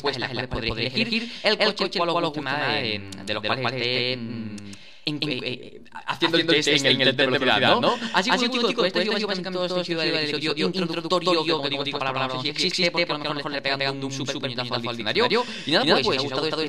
encuestas en las cuales podréis elegir el coche el cual os guste más, de los cuales esté... Mm, eh, eh, haciendo el test en el test de velocidad, ¿no? Así que bueno, chicos, pues esto ha sido básicamente todo este sido del episodio introductorio, que como digo, esta palabra no sé si existe, porque a lo mejor le estaré pegando un súper puñetazo al diccionario. Y nada, pues si os ha gustado